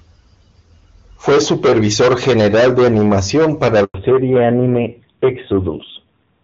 Fue supervisor general de animación para la serie anime Exodus!